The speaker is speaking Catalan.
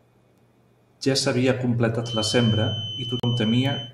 Ja s'havia completat la sembra i tothom temia